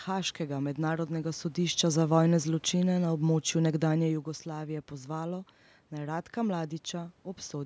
haaškega Mednarodnega sodišča za vojne zločine na območju nekdanje Jugoslavije pozvalo, naj Ratka Mladića obsodijo